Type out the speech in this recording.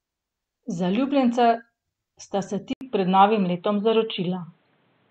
Zaljubljenca sta se tik pred novim letom zaročila.